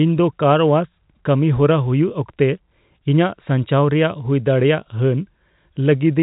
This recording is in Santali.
ᱤᱧ ᱫᱚ ᱠᱟᱨ ᱳᱣᱟᱥ ᱠᱟᱹᱢᱤ ᱦᱚᱨᱟ ᱦᱩᱭᱩᱜ ᱚᱠᱛᱮ ᱤᱧᱟᱹᱜ ᱥᱟᱧᱪᱟᱣ ᱨᱮᱭᱟᱜ ᱦᱩᱭᱫᱟᱲᱮᱭᱟᱜ ᱦᱟᱹᱱ ᱞᱟᱹᱜᱤᱫᱤᱧ